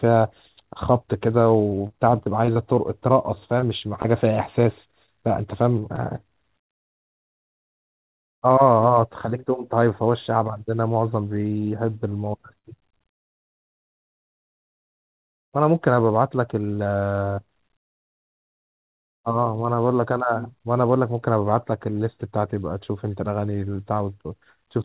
فيها خبط كده وبتاع بتبقى عايزة ترق- ترقص فاهم مش حاجة فيها إحساس لا أنت فاهم آه آه تخليك تقوم طيب فهو الشعب عندنا معظم بيحب المواضيع دي وأنا ممكن أبقى أبعت لك اه وانا بقول لك انا وانا بقول لك ممكن ابعت لك الليست بتاعتي بقى تشوف انت الاغاني اللي بتاع وت- تشوف